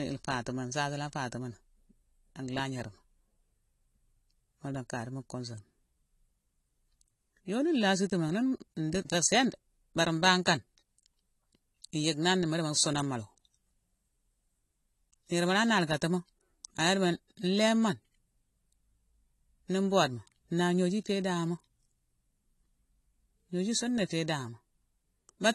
mu nsaasima nangh a lagnarma. Mu loo ka di mu kunsune. Yoni nlhasiytima, nune-di-nfé- sééne dé bari mbangh kane; i yick nani mu dimo suunoma lawo. Niirma laa nalkatitimo, ala dimo nléémo ni nu mboodemo nao gnoju nfé dahamo. Gnuju suna ifé dahamo. Baté